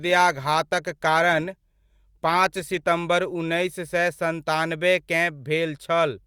हृदयघातक कारण, पाँच सितम्बर उन्नैस सए सन्तानबेकेँ, भेल छल।